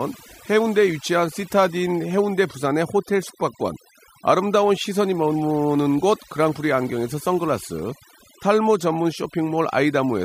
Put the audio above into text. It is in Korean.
해운대에 위치한 시타딘 해운대 부산의 호텔 숙박권, 아름다운 시선이 머무는 곳 그랑프리 안경에서 선글라스, 탈모 전문 쇼핑몰 아이다무에서